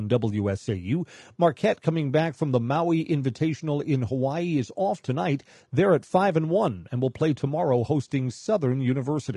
on WSAU. Marquette, coming back from the Maui Invitational in Hawaii, is off tonight. They're at 5 and 1 and will play tomorrow hosting Southern University.